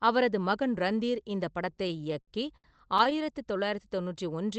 அவரது மகன் ரந்தீர் இந்தப் படத்தை இயக்கி ஆயிரத்து தொள்ளாயிரத்து தொண்ணூற்றி ஒன்றில்